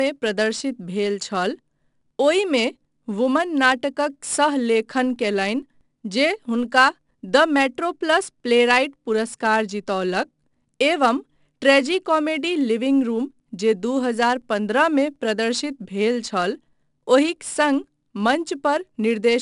मे प्रदर्शित भेल छल, ओहिमे वुमन नाटकक सह लेखन कयलनि जे हुनका द मेट्रोप्लस प्लेराइट पुरस्कार जीतौलक, एवं ट्रेजिकोमेडी लिविंग रूम जे दू हजार पन्द्रह मे प्रदर्शित भेल छल, ओहिक सङ्ग मञ्च पर निर्देशन